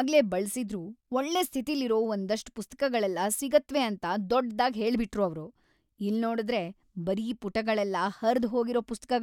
ಬಳ್ಸಿದ್ರೂ ಒಳ್ಳೆ ಸ್ಥಿತಿಲಿರೋ ಒಂದಷ್ಟ್ ಪುಸ್ತಕಗಳೆಲ್ಲ ಸಿಗತ್ವೆ ಅಂತ ದೊಡ್ದಾಗ್‌ ಹೇಳ್ಬಿಟ್ರು ಅವ್ರು, ಇಲ್ನೋಡುದ್ರೆ ಬರೀ ಪುಟಗಳೆಲ್ಲ ಹರ್ದ್‌ ಹೋಗಿರೋ ಪುಸ್ತಕಗಳೇ